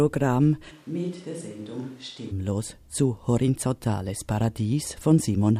Programm mit der Sendung Stimmlos zu Horizontales Paradies von Simon